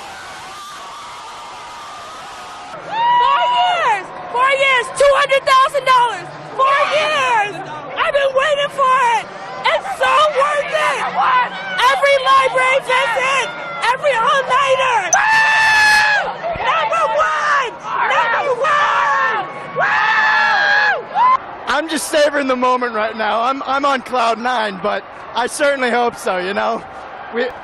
Every visit, every all-nighter. Woo! Number one! Number one! Woo! I'm just savoring the moment right now. I'm, I'm on cloud nine, but I certainly hope so, you know. We,